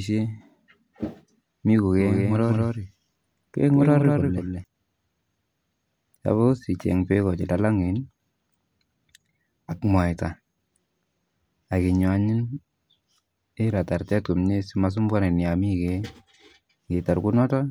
mi kokee ngororik ,kee ngororik kole ,supos icheng' beko che lalangen ak mwata akinyo anyun irat artet komye si masumbuani yo mii ikeee ngitar kunoto